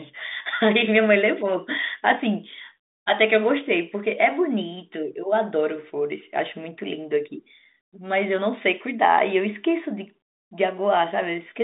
Aí minha mãe levou. Assim, até que eu gostei, porque é bonito. Eu adoro flores, acho muito lindo aqui. Mas eu não sei cuidar e eu esqueço de, de aguar, sabe? Eu esqueço